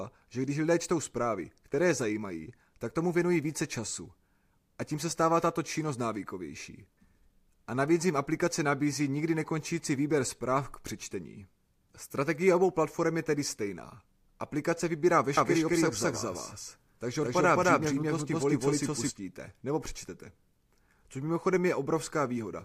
že když lidé čtou zprávy, které je zajímají, tak tomu věnují více času. A tím se stává tato činnost návykovější. A navíc jim aplikace nabízí nikdy nekončící výběr zpráv k přečtení. Strategie obou platform je tedy stejná. Aplikace vybírá veškerý obsah za vás, takže odpadá břímě v nutnosti volit, co si pustíte nebo přečtete. Což mimochodem je obrovská výhoda,